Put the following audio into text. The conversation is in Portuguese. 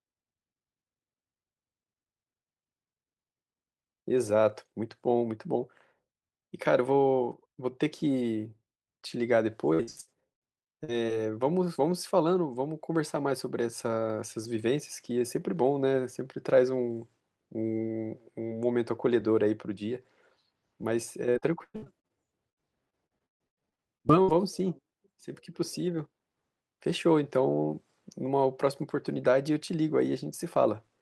Exato, muito bom, muito bom. E, cara, eu vou, vou ter que te ligar depois. Vamos, vamos se falando, vamos conversar mais sobre essa- essas vivências, que é sempre bom, né? Sempre traz um, um, um momento acolhedor aí pro dia. Mas é tranquilo. Vamos, vamos sim. Sempre que possível. Fechou. Então, numa próxima oportunidade, eu te ligo aí, a gente se fala.